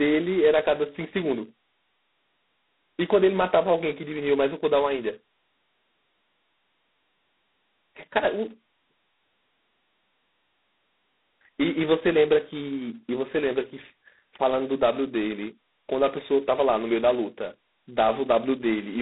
dele era a cada 5 segundos. E quando ele matava alguém que diminuiu mais o cooldown ainda? Cara, o- E, e você lembra que, e você lembra que falando do W dele, quando a pessoa tava lá no meio da luta, dava o W dele e